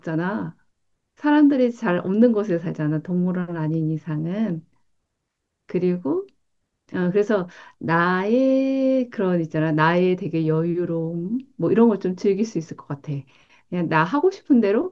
없잖아. 사람들이 잘 없는 곳에 살잖아. 동물은 아닌 이상은. 그리고 어, 그래서 나의 그런 있잖아. 나의 되게 여유로움 뭐 이런 걸 좀 즐길 수 있을 것 같아. 그냥 나 하고 싶은 대로